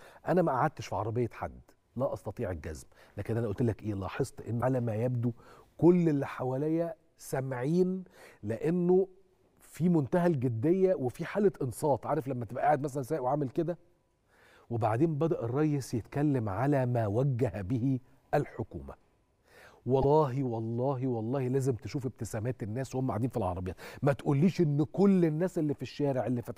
أنا ما قعدتش في عربية حد لا أستطيع الجزم لكن أنا قلت لك إيه لاحظت أنه على ما يبدو كل اللي حواليا سامعين لأنه في منتهى الجدية وفي حالة إنصات عارف لما تبقى قاعد مثلا سايق وعامل كده وبعدين بدأ الرئيس يتكلم على ما وجه به الحكومة والله والله والله لازم تشوف ابتسامات الناس وهم قاعدين في العربيات ما تقوليش ان كل الناس اللي في الشارع اللي